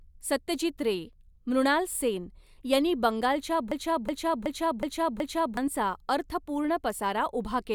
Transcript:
सत्यजीत रे, मृणाल सेन यांनी बंगालच्या चित्रपटांचा अर्थपूर्ण पसारा उभा